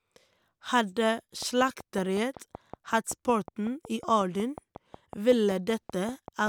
Hadde slakteriet hatt porten i orden, ville dette